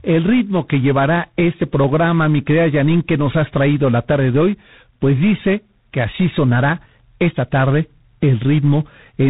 el ritmo que llevará este programa, mi querida Janín, que nos has traído la tarde de hoy, pues dice que así sonará esta tarde el ritmo en